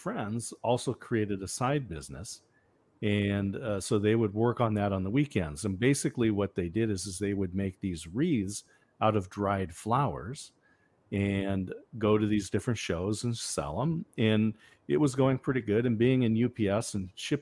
friends also created a side business and uh, so they would work on that on the weekends and basically what they did is, is they would make these wreaths out of dried flowers and go to these different shows and sell them. And it was going pretty good. And being in UPS and shipping,